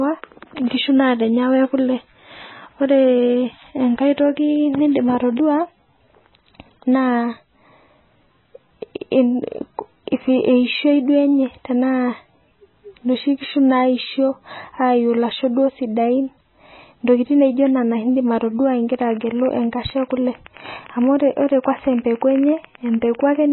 nkishu naata enyawa ekule ore enkae toki nindik atadua naa eishoi enye tanaa noshi kishu naisho aiu lasho amu ore kwanza empeku enye na empeku ake